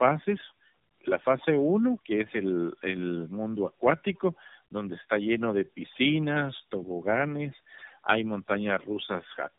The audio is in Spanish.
fases. La fase uno que es el, el mundo acuático, donde está lleno de piscinas, toboganes, hay montañas rusas